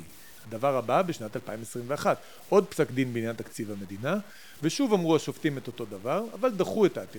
הדבר הבא בשנת 2021, עוד פסק דין בעניין תקציב המדינה, ושוב אמרו השופטים את אותו דבר, אבל דחו את העתירה.